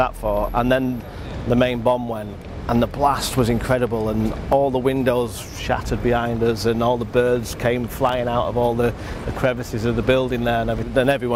that for? And then the main bomb went, and the blast was incredible, and all the windows shattered behind us, and all the birds came flying out of all the, the crevices of the building there, and then everyone